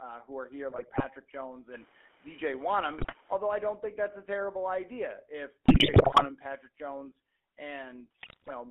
uh, who are here, like Patrick Jones and DJ Wonnum. Although I don't think that's a terrible idea if DJ Wonnum, Patrick Jones, and you know